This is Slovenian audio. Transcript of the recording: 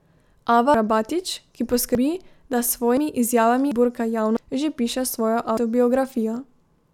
Ava Karabatić, ki poskrbi, da s svojimi izjavami razburka javnost, že piše svojo avtobiografijo.